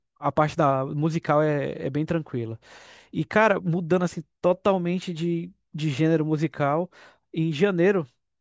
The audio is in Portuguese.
a parte da musical é, é bem tranquila. E, cara, mudando, assim, totalmente de, de gênero musical, em janeiro,